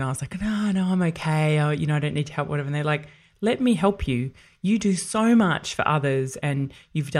I was like, no, no, I'm okay. Oh, you know, I don't need help, whatever. And they're like, let me help you. You do so much for others and you've